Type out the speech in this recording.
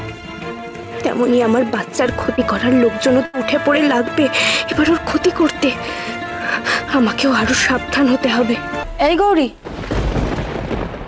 তেমনই আমার বাচ্চার ক্ষতি করার লোকজনও তো উঠে পড়ে লাগবে এবার ওর ক্ষতি করতে আমাকেও আরো সাবধান হতে হবে এই গৌরী